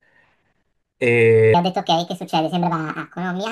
e ho detto ok, che succede? Sembrava acqua, no? Mi